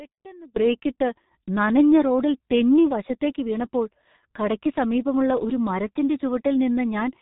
പെട്ടെന്ന് ബ്രേക്കിട്ട് നനഞ്ഞ റോഡിൽ തെന്നി വശത്തേക്ക് വീണപ്പോൾ കടയ്‌ക്ക് സമീപമുള്ള ഒരു മരത്തിന്‍റെ ചുവട്ടിൽ നിന്ന ഞാന്‍